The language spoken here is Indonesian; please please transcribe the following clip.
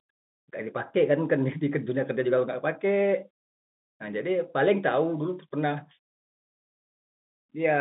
nggak dipakai kan kan di di dunia kerja juga nggak pakai nah jadi paling tahu dulu pernah iya